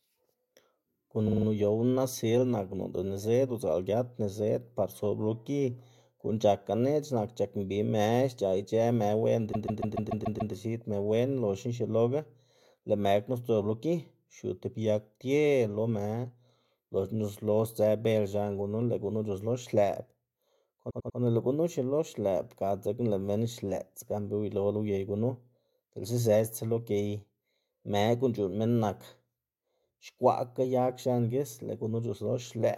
guꞌn uyowná nasil nak noꞌnda nizëd udzaꞌl giat. Nizëd par sob lo gi guꞌn c̲h̲ak ganeꞌc̲h̲ nak c̲h̲ak mbi më xc̲h̲aꞌ ic̲h̲ë më wenda x̱id më wen, loxna xieloga lëꞌ më knu sdzob lo gi, xiu tib yag ptie lo më, loxna c̲h̲uslo sdzë bel x̱an gunu lëꞌ gunu c̲h̲uslo xlëꞌb, konde lëꞌ gunu xielo xlëꞌb, ga dzekna lëꞌ minn xlëꞌts gan be uyelola uyey gunu, diꞌltsa zëxda tselo gey më guꞌn c̲h̲uꞌnn minn nak xkwaꞌkga yag x̱an gis lëꞌ gunu c̲h̲uslo xlëꞌb